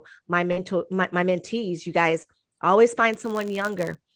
my mentor, my, my mentees, you guys always find someone younger